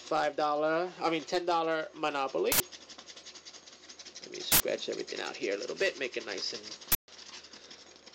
$5, I mean $10 Monopoly, let me scratch everything out here a little bit, make it nice and